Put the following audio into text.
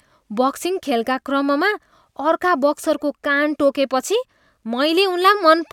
boxing खेलका क्रममा अर्का बक्सरको कान टोकेपछि मैले उनलाई मन